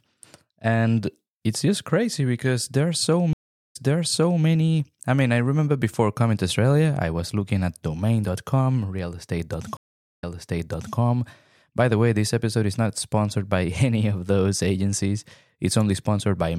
And it's just crazy because there are so many. I mean, I remember before coming to Australia, I was looking at domain.com, realestate.com. By the way, this episode is not sponsored by any of those agencies, it's only sponsored by